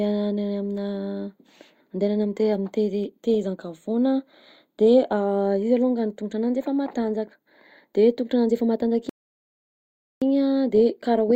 handehananany any aminà andehanany any amy teha- teri- tehezan-kavoana de izy alongany tongotra ananjy efa matanjaka, de tongotra ananjy efa matanjaka igny a de karaha hoe